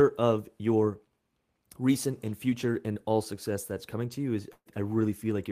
of your recent and future and all success that's coming to you is I, I really feel like you're